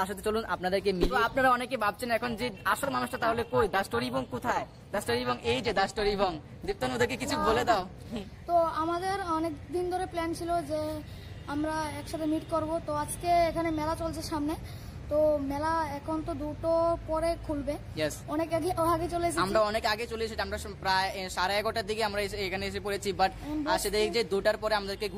তার সাথে চলুন আপনাদেরকে আপনারা অনেকে ভাবছেন এখন যে আসল মানুষটা তাহলে কই দ্য স্টোরি বং কোথায় দ্য স্টোরি বং এই যে দ্য স্টোরি বং দীপ্তান ওদেরকে কিছু বলে দাও তো আমাদের অনেক দিন ধরে প্ল্যান ছিল যে আমরা একসাথে মিট করব তো আজকে এখানে মেলা চলছে সামনে তো মেলা এখন তো দুটো পরে খুলবে অনেক আগে আগে চলে এসেছি আমরা অনেক আগে চলে এসেছি আমরা প্রায় সাড়ে এগারোটার দিকে আমরা এখানে এসে পড়েছি বাট আসে দেখি যে দুটার পরে আমাদেরকে